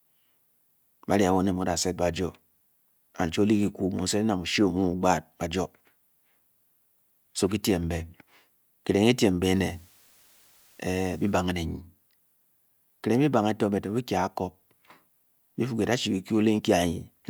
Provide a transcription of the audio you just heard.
so tue teemhe hahele he tembene be tcia acobe buy pu para tuu be chi mte anye